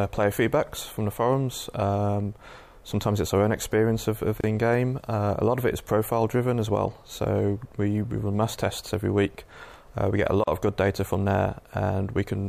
player feedbacks from the forums. Um, sometimes it's our own experience of, of in game. Uh, a lot of it is profile driven as well. So we, we run mass tests every week. Uh, we get a lot of good data from there, and we can